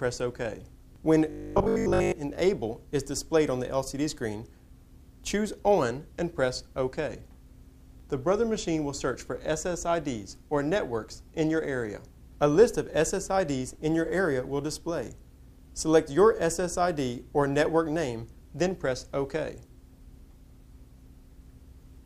press OK. When WLAN Enable is displayed on the LCD screen, choose On and press OK. The Brother machine will search for SSIDs or networks in your area. A list of SSIDs in your area will display. Select your SSID or network name, then press OK.